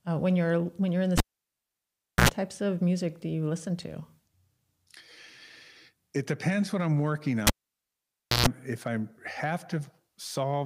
Uh, when you're when you're in the types of music do you listen to? It depends what I'm working I'm if I have to solve